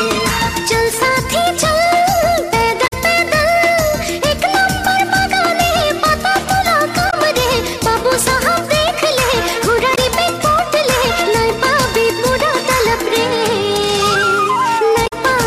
चल सा...